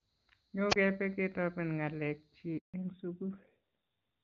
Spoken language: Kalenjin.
nyo kebe ketoben ngalek chi eng sukul.